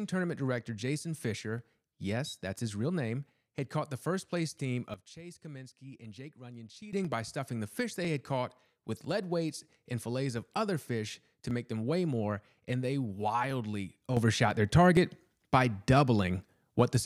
tournament director Jason Fisher, yes, that's his real name, had caught the first place team of Chase Cominsky and Jake Runyan cheating by stuffing the fish they had caught with lead weights and fillets of other fish to make them weigh more, and they wildly overshot their target by doubling what the